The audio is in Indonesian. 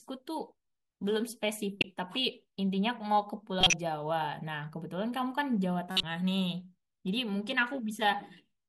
tuh belum spesifik tapi intinya aku mau ke Pulau Jawa. Nah kebetulan kamu kan Jawa Tengah nih, jadi mungkin aku bisa